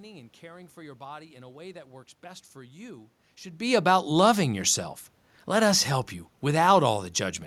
and caring for your body in a way that works best for you should be about loving yourself. Let us help you without all the judgment.